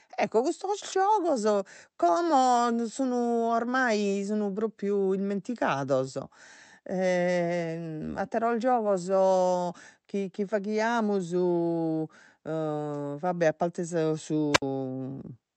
ecco custos giogos como sun oramai sun propriu ismentigados, e atteros giogos chi chi faghiamus va be' a parte sa su